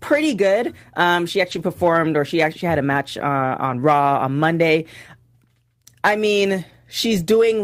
pretty good um, she actually performed or she actually had a match uh, on raw on monday i mean she's doing